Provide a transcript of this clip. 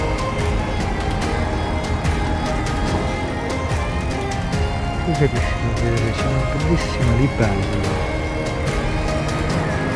qui se riuscite a vedere c'è una bellissima libellula